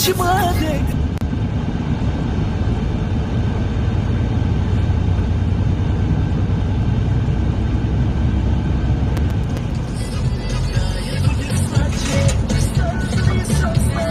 mlade